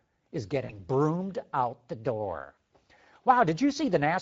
is getting broomed out the door. Wow, did you see the NASCAR